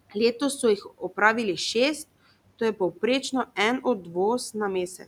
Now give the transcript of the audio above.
Letos so jih opravili šest, to je povprečno en odvoz na mesec.